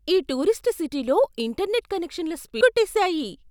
ఈ టూరిస్టు సిటీలో ఇంటర్నెట్ కనెక్షన్ల స్పీడు, అదరకొట్టేశాయి.